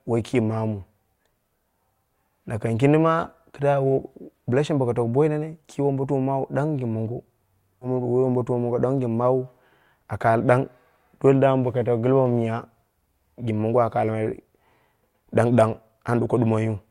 woi ki mamu. Na kang kindi ma kida bla shimi boko tako boi nene ki wombotuma mawu ɗang gin mongo. womongo ɗang gin mawu. Aka al ɗang dole damun boko tako gilwa ma miya gin mongo, aka almai ɗang ɗang. An duki ɗumoiyu